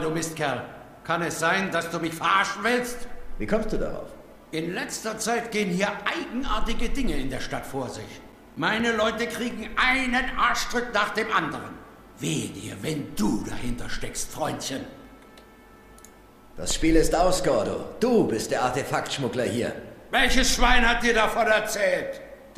du Mistkerl. Kann es sein, dass du mich verarschen willst? Wie kommst du darauf? In letzter Zeit gehen hier eigenartige Dinge in der Stadt vor sich. Meine Leute kriegen einen Arschtritt nach dem anderen. Weh dir, wenn du dahinter steckst, Freundchen. Das Spiel ist aus, Gordo. Du bist der Artefaktschmuggler hier. Welches Schwein hat dir davon erzählt?